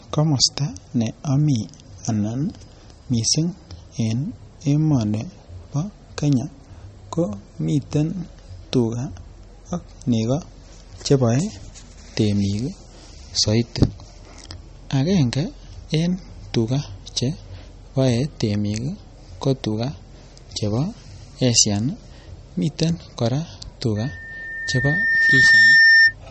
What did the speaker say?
komosta ne ami anan mising en emoni bo Kenya ko miten tuga ak nego cheboe temik soiti agenge en tuga cheboe temik ko tuga chebo Asian miten kora tuga chebo fresian